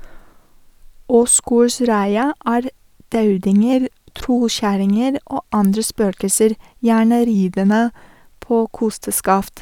Åsgårdsreia er daudinger, trollkjerringer, og andre spøkelser, gjerne ridende på kosteskaft.